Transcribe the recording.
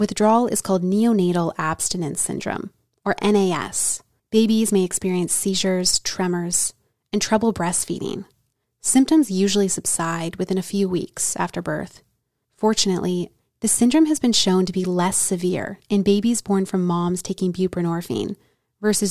withdrawal is called neonatal abstinence syndrome, or NAS. Babies may experience seizures, tremors, and trouble breastfeeding. Symptoms usually subside within a few weeks after birth. Fortunately, the syndrome has been shown to be less severe in babies born from moms taking buprenorphine versus